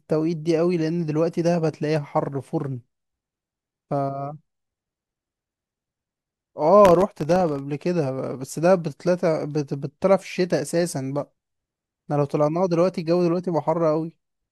التوقيت دي قوي لان دلوقتي دهب هتلاقيها حر فرن ف اه رحت دهب قبل كده بس دهب بتطلع بت- بتطلع في الشتاء اساسا بقى احنا لو طلعناها دلوقتي الجو دلوقتي بقى حر قوي